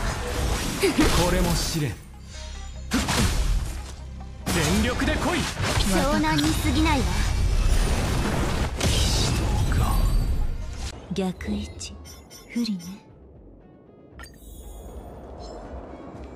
これも試練力で来い湘南に過ぎないわ逆位置不利